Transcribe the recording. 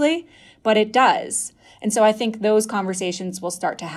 but it does. And so I think those conversations will start to